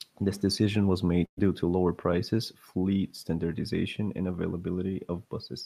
This decision was made due to lower prices, fleet standardization, and availability of buses.